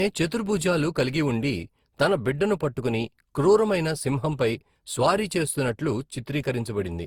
చతుర్భుజాలు కలిగి ఉండి, తన బిడ్డను పట్టుకుని క్రూరమైన సింహంపై స్వారీ చేస్తున్నట్లు చిత్రీకరించబడింది.